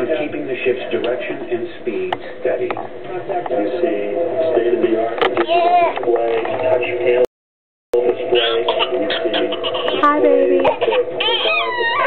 on keeping the ship's direction and speed steady. You see state-of-the-art digital display, touch panel display. You see... Hi, baby. Beautiful